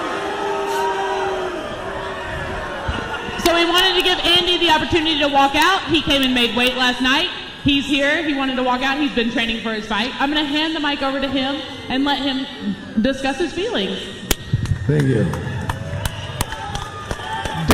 So we wanted to give Andy the opportunity to walk out. He came and made weight last night. He's here. He wanted to walk out. He's been training for his fight. I'm going to hand the mic over to him and let him discuss his feelings. Thank you.